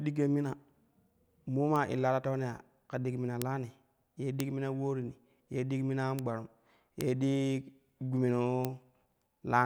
digya mina, moma illa ta telani ya ka dig mima laani, ye dig mina ulaari ni, ye dig mina an gbarum, ye dig gume no laani